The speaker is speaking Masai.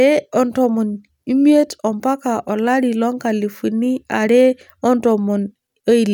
otomon omiet mpaka olari loonkalifuni are otomon oile.